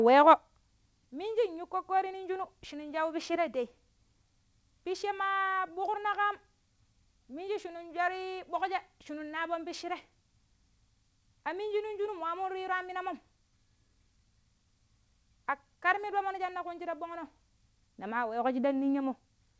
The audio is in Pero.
weƙo minji yin kokari nin shinu shau pishirei dai pishe ma ɓuƙuruƙo ƙaam ninji shinung jori bogshe shinuna̱ɓo pishire aminji nong shinu mu amum riru yaminamom a ƙari tomoni ti biche ta ɓongno na ma waigo ƙa shidan ninyamo